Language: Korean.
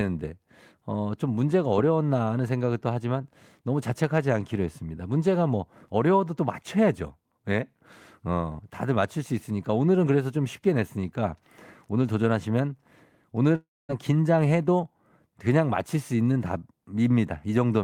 되는데 어좀 문제가 어려웠나 하는 생각을 또 하지만 너무 자책하지 않기로 했습니다. 문제가 뭐 어려워도 또 맞춰야죠. 예? 어, 다들 맞출 수 있으니까 오늘은 그래서 좀 쉽게 냈으니까 오늘 도전하시면 오늘은 긴장해도 그냥 맞힐 수 있는 답입니다. 이 정도면.